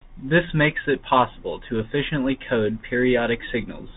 This makes it possible to efficiently code periodic signals,